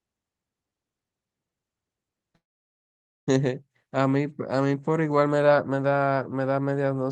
A mí, a mí por igual me da, me da, me da media